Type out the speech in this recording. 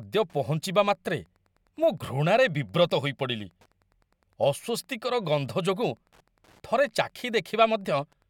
ଖାଦ୍ୟ ପହଞ୍ଚିବା ମାତ୍ରେ ମୁଁ ଘୃଣାରେ ବିବ୍ରତ ହୋଇପଡ଼ିଲି। ଅସ୍ୱସ୍ତିକର ଗନ୍ଧ ଯୋଗୁଁ ଥରେ ଚାଖି ଦେଖିବା ମଧ୍ୟ